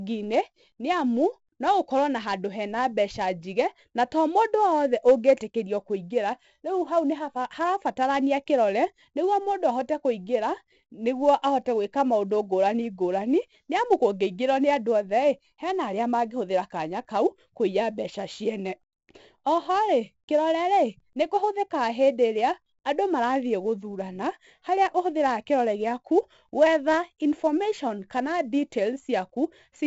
nĩ amu, no ũkorwo handũ hena mbeca njige, na to mũndũ wothe ũngĩtĩkĩrio kũingĩra rĩu hau nĩ harabatarania kĩrore, nĩguo mũndũ ahote kũingĩra nĩguo ahote gwĩka maũndũ ngũrani ngũrani, nĩ amu kũngĩingĩrwo nĩ andũ othe ĩ, hena arĩa mangĩhũthĩra kanya kau kũiya mbeca ciene. Oho kĩrore rĩ, nĩ kĩhũthĩkaga hĩndĩ ĩrĩa andũ marathiĩ gũthurana, harĩa ũhũthĩraga kĩrore gĩaku, gwetha information kana details ciaku sytem -inĩ.